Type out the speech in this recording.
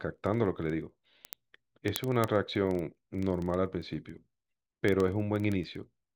captando lo que le digo. Eso es una reacción normal al principio, pero es un buen inicio